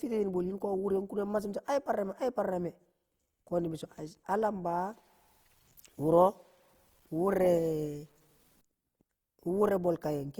titti bol yin wu, wuro nkure ma shi so ai barreme barrame ko nibi so damba wuro wure bo̱l kaye nke